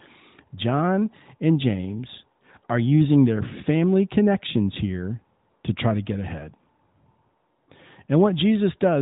John and James are using their family connections here to try to get ahead. And what Jesus does